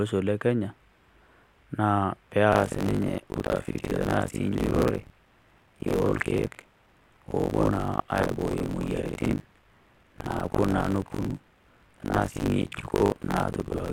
tolosho le Kenya, naa pee aas ninye [cs utafiti tana sii njurore nyo ilkeek. Opoo naa aibooyo moyiaritin naapo naa noponu tana si nyejuko natoduaki